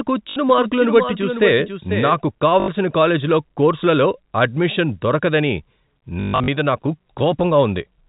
నాకొచ్చిన మార్కులను బట్టి చూస్తే నాకు కావలసిన కాలేజీలో, కోర్సులలో అడ్మిషన్ దొరకదని నా మీద నాకు కోపంగా ఉంది.